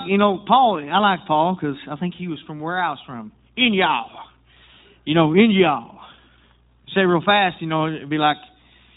you know Paul. I like Paul because I think he was from where I was from. In y'all, you know, in y'all. You say real fast, you know, it'd be like